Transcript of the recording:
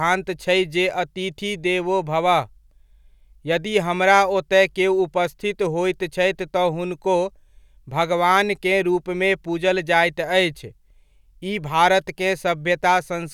छै जे अतिथि देवो भवः। यदि हमरा ओतय केओ उपस्थित होइत छथि तऽ हुनको भगवानकेँ रूपमे पूजल जाइत अछि, ई भारतकेँ सभ्यता